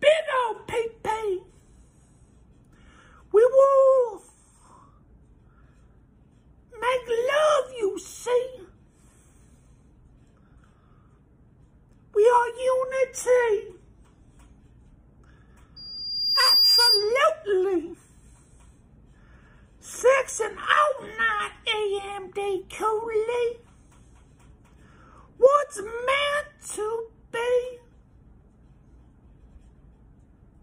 big old pee-pee. We will make love, you see. We are unity. Absolutely. Fixing all night EMD Cooley. What's meant to be